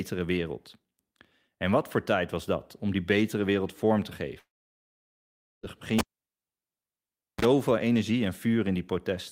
betere wereld. En wat voor tijd was dat om die betere wereld vorm te geven? begin zoveel energie en vuur in die protesten.